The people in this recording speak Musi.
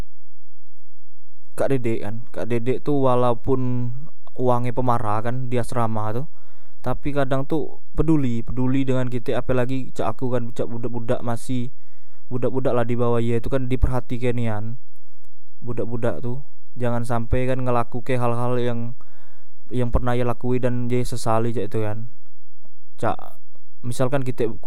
kak dede kan kak dede tu walaupun wang e pemarah kan di asrama tu tapi kadang tu peduli peduli dengan kite apelagi cak aku kan cak budak budak masih budak budak lah dibawah ye tu kan diperhatike nian budak budak tu jangan sampe kan ngelakuke hal hal yang yang pernah ye lakuin dan ye sesali cak tu kan cak misalkan kitek